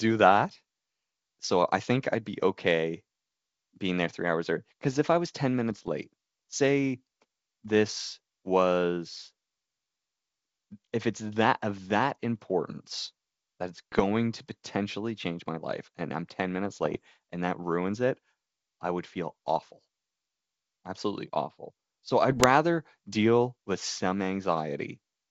do that. So I think I'd be okay being there three hours early. Because if I was 10 minutes late, say this was if it's that of that importance that it's going to potentially change my life and I'm 10 minutes late and that ruins it, I would feel awful. Absolutely awful. So I'd rather deal with some anxiety